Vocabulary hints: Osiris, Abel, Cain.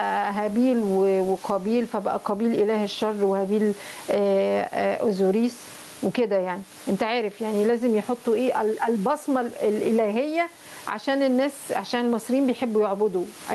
هابيل و- وقابيل فبقى قابيل إله الشر وهابيل آه، آه، أوزوريس وكده يعني انت عارف يعني لازم يحطوا ايه ال- البصمة ال- الإلهية عشان الناس عشان المصريين بيحبوا يعبدوا